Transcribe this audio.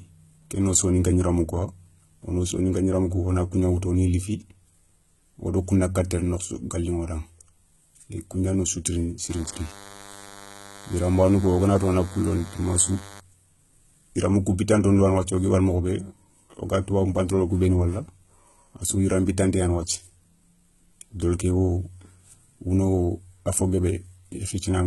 kéno soninka gniramou kouwa. wono soninka gniramou kou, wona kou gna woutou woni lifi wodo kou na katéle nokhou sou ga liηo daηa. kou gnano soutourin sirin nthiri, yiran banou kou woganato na kou londi dimassou yiramou kou bitanto ndou yani wathia, wogui wala mokho bé, woga toubabou npantalo ni kou béni wala a sou yiran bitanté yaani wathia. Dolké wo, wouno wo, a fo guébé i khitchi naηa.